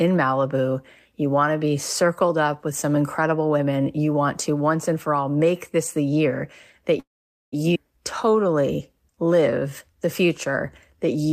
in Malibu, you want to be circled up with some incredible women. You want to once and for all make this the year that you totally live the future that